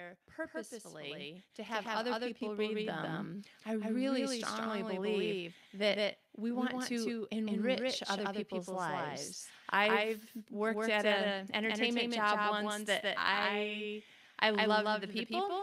there purposefully to have other people read them, I really strongly believe that we want to enrich other people's lives. I've worked at a entertainment job once that I I loved the people.